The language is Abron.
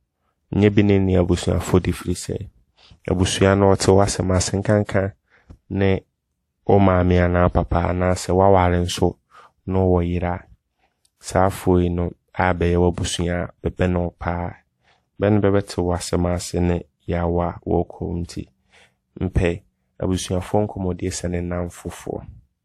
nyɛ bi ne nne abusuafoɔ di. Firi sɛ abusua no ɔɔte w'asɛm ase nkanka ne wo maame anaa wo papa anaasɛ waware nso ne wo wɔ yere a, saafoɔ yi no a bɛyɛ w'abusua bɛbene wo paa. Bɛ ne bɛbɛte w'asɛm ase ne yaw a wɔɔkɔm nti mpɛ abusuafoɔ nkɔmmɔdie sene nnamfofoɔ.